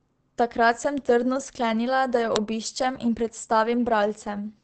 Takrat sem trdno sklenila, da jo obiščem in predstavim bralcem.